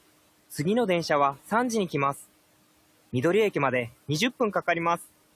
次の電車は3時に来ます。緑駅まで20分かかります。